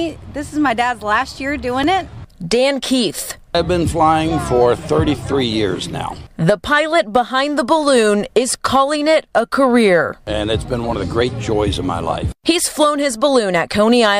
this is my dad's last year doing it. Dan Keith. I've been flying for 33 years now. The pilot behind the balloon is calling it a career. And it's been one of the great joys of my life. He's flown his balloon at Coney